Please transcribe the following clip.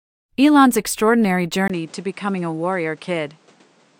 Elon's extraordinary journey to becoming a warrior kid.